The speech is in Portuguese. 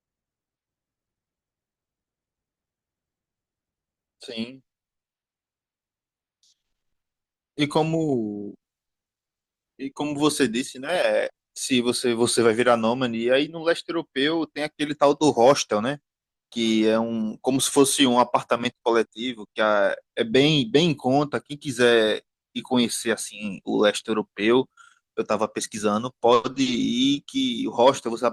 Sim. E como, e como você disse, né? é, Se você, você vai virar nômade, e aí no leste europeu tem aquele tal do hostel, né? Que é um, como se fosse um apartamento coletivo, que é, é bem, bem em conta. Quem quiser ir conhecer assim o leste europeu, eu estava pesquisando, pode ir que o hostel você vai